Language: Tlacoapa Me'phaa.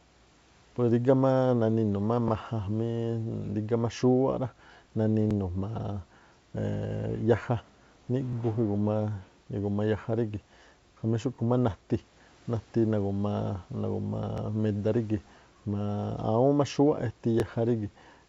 pu rígá máá naninu̱ má majan jamí rígá má xúwáꞌ rá, naninu̱ jma̱a yaja niꞌgu̱ igu̱ma yaja rígi̱ jamí xúꞌkhu̱ má nati nagu̱maa- nagu̱maa- meda rígi̱, jma̱a awúún má xúwáꞌ eti̱ yaja rígi̱.